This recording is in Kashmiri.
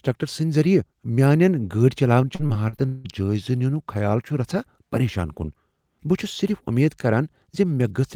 انسٹرکٹر سٕند ذریعہ میانین گٲڑۍ چلاونٕچن مہارتن ہنٛد جٲیزٕ ننک خیال چھ رژھاہ پریشان کن۔ بہٕ چھس صرف امید کران ز مےٚ گژھ